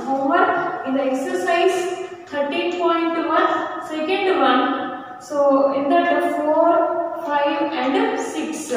homework in the exercise 13.1, second one. So in that